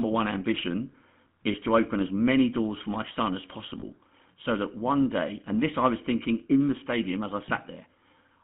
one ambition, is to open as many doors for my son as possible so that one day, and this I was thinking in the stadium as I sat there,